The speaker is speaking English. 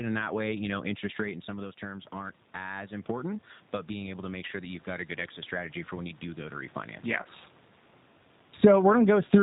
in that way, you know, interest rate and some of those terms aren't as important, but being able to make sure that you've got a good exit strategy for when you do go to refinance. Yes. So we're going to go through